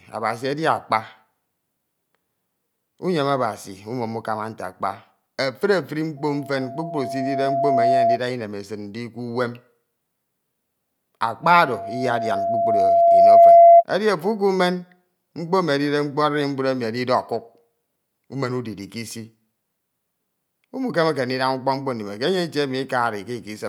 Abasi edi akpa, uyem Abasi kmum ukama nte akpa efuri efuri mkpo mfan kpukpru sidide mkpo emi ayande ndida inemesid ndi ke uwem, akpa ono iyedian kpukpru ino fun. Edi ofo ukumen mkpo emi edide mkpo arumbud emi edide mkpo arumbud emi edide ọkuk unun udiri ke isa mukemeke ndinsm ukpọk mkpo ndimekied, enyene ìtie emi ikade íkisim